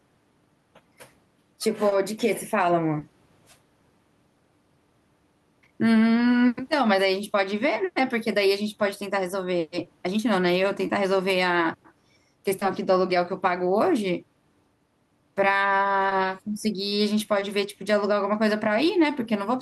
Tipo, de que se fala, Hum, então, mas aí a gente pode ver, né? Porque daí a gente pode tentar resolver. A gente não, né? Eu tentar resolver a questão aqui do aluguel que eu pago hoje pra conseguir. A gente pode ver, tipo, de alugar alguma coisa pra ir, né? Porque eu não vou